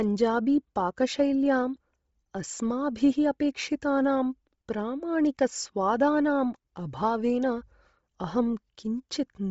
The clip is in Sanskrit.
स्थानीयपञ्जाबीपाकशैल्याम् अस्माभिः अपेक्षितानां प्रामाणिकस्वादानाम् अभावेन अहं किञ्चित्